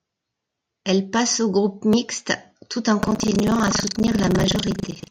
Elle passe au groupe mixte tout en continuant à soutenir la majorité.